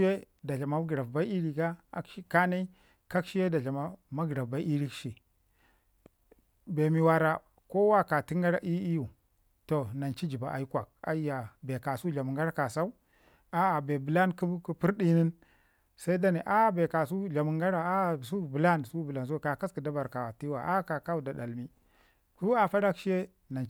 ye da dlam magərat bai ii ri ga akshi kanai da dlama magərat bai ii rikshi. Bemi wara ko waka tin gara ii iyu toh nan cu jiba aikok, aa bee bəkn kə pərdi nin se da a bee kasau dlaman gara a su bəlan su bəlan, kasəku da barkawatiwa a kakasəku da dalmi, su a farakshi ye nan